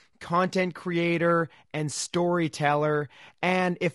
content creator, and storyteller. And if